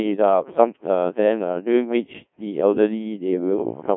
it up some uh then uh during which the elderly they will help